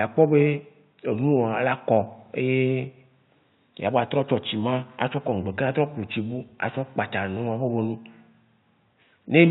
ya kpɔ be enu wo ya o la kɔeye ya gbã trɔ tsɔ tsi ma a tsɔ kɔŋgbe ke a trɔ ku tsi bu a tsɔ kpatsa nua ƒe be nu. Ne enyi